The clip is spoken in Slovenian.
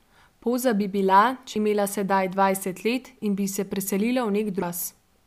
Poza bi bila, če imela sedaj dvajset let in bi se preselila v nek čas.